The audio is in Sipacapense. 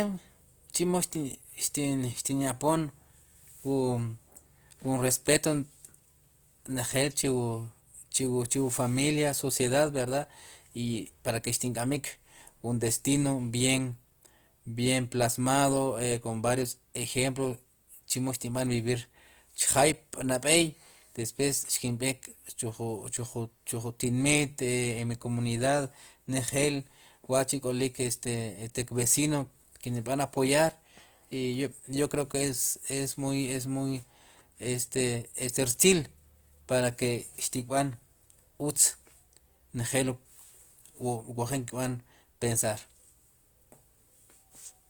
chemo xti, xtin ya'poom wu, wun respeto njel chu wu familia sociedad verdad i para ke xtink'amb'ik wun destino bien, buen plasmado kon varios ejemplos chemo xtinb'an vivir chjaay nab'ey despues xkinb'eek chu, chu chujun tinmit e en mi comunidad njel wa'chi' k'olik este vecino kin kb'an apoyar y yo creo ke es, es muy, muy rtziil para ke xtikb'an utz njel wu jin kb'an pensar.